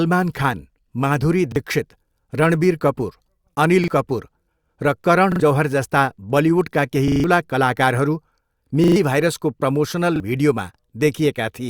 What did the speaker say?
सलमान खान, माधुरी दीक्षित, रणबीर कपुर, अनिल कपुर, र करण जौहर जस्ता बलिउडका केही ठुला कलाकारहरू मिकी भाइरसको प्रमोसनल भिडियोमा देखिएका